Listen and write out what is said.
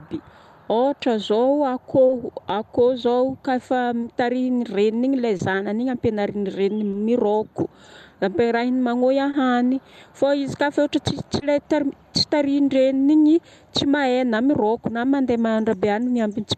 Ôhatra zao akôho, akôho zao ka fa mitarimy reniny igny ilay zanany igny ampianarin'ny reniny mirôhoko. Ampiarahany magnoe hanigny fa izy ka fa ôhatra tsy ilay tarihin'ny reniny igny tsy mahai na mirohoko na mandaiha mandraby hanigny fa miambigny